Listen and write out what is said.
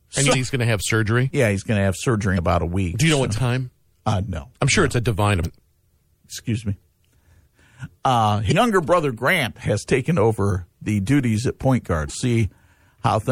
And so, he's going to have surgery? Yeah, he's going to have surgery about a week. Do you know so. what time? Uh, no. I'm sure no. it's a divine Excuse me. Uh, his younger brother Grant has taken over the duties at point guard, see how